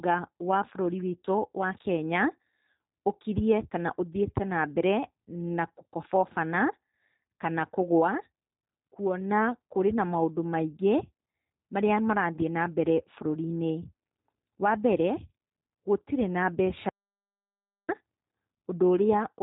wa bũrũri witũ wa Kenya ũkiriĩ kana ũthiĩte na mbere na gũkobobana kana kũgwa, kuona kũrĩ na maũndũ maingĩ marĩa marathiĩ na mbere bũrũri-inĩ. Wa mbere, gũtirĩ na mbeca ũndũ ũrĩa